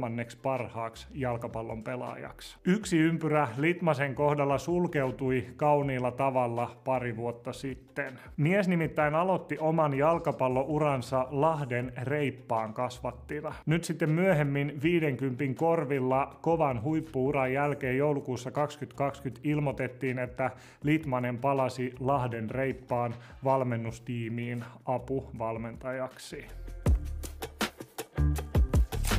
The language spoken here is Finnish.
kolmanneksi parhaaksi jalkapallon pelaajaksi. Yksi ympyrä Litmasen kohdalla sulkeutui kauniilla tavalla pari vuotta sitten. Mies nimittäin aloitti oman jalkapallouransa Lahden reippaan kasvattina. Nyt sitten myöhemmin 50 korvilla kovan huippuuran jälkeen joulukuussa 2020 ilmoitettiin, että Litmanen palasi Lahden reippaan valmennusti tiimiin apuvalmentajaksi.